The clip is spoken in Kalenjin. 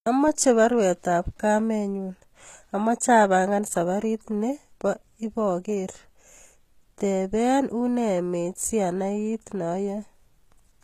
Amoche baruet ab kamenyun amoche apangaa safarit nebo ipoger , tepee une emet si anai kit naayae